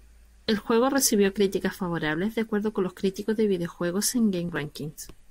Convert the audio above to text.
El juego recibió críticas "favorables" de acuerdo con los críticos de videojuegos en GameRankings.